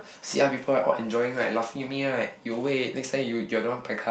see other people all enjoying right laughing at me right you wait next time you you are the one bai